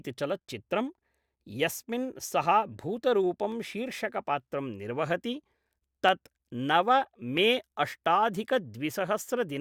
इति चलच्चित्रं, यस्मिन् सः भूतरूपं शीर्षकपात्रं निर्वहति, तत् नव मे अष्टाधिकद्विसहस्रदिनाङ्के